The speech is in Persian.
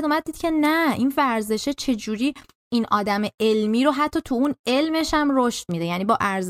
اومد دید که نه این ورزشه چجوری این آدم علمی رو حتی تو اون علمش هم رشد میده یعنی با ارزش